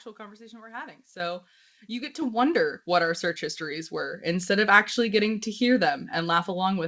conversation we're having. So you get to wonder what our search histories were instead of actually getting to hear them and laugh along with